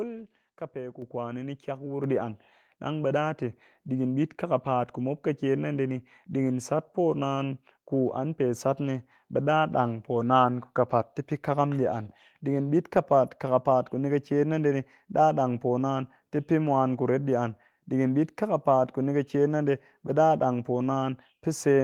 wul ƙɨ pee ku kwan ni, ni kyak wur ɗii an ɗang be tɨ digin ɓit kakapaat ku mop ƙɨkyen na ndee ni, ɗigin sat poo naan ku an pe sat ni, ɓe ɗang po naan ku ƙɨpaat tɨ pɨ kakam ɗii an, ɗigin ɓit kakapaat ku ni ƙɨkyen na ndee ni, ɗa ɗang po naan tɨ pɨ mwan kuret an, ɗigin ɓit kakapaat ku ƙɨkyen naɗa ɗang poo naan tɨ pɨ sen